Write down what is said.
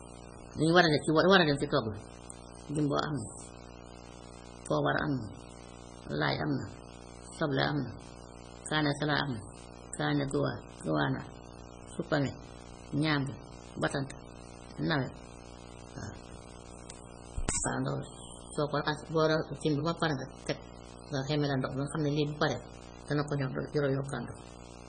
li war a def si wa- war a dem si togg jumbo am na, poobar am na, laaj am na, soble am na kaane salaad am na, kaane goa- goana, supame, ñàmbi, bantanta, nawe waa. Faaw nga so- soo ko raxas boo ra- cin bi ba pare nga teg, nga xemale ndox bi ba nga xam ne lii bu paree dana ko ñor, doo jar a yokkaat ndox